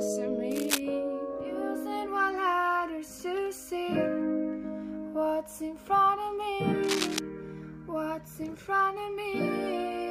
What's in front of me? What's in front of me?